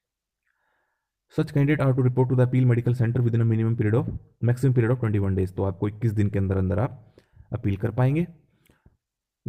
such candidate are to report to the appeal medical centre within a minimum period of maximum period of twenty one days तो आपको इक्कीस दिन के अंदर अंदर आप अपील कर पाएंगे